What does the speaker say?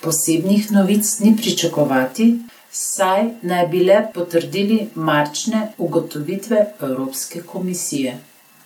Posebnih novic ni pričakovati, saj naj bi le potrdili marčne ugotovitve Evropske komisije.